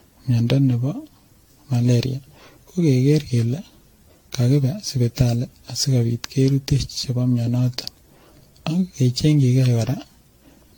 miondo nebo malaria ko keker kelee kakibe sipitali sikobit kerutech chebo mionoton ak kechengyike kora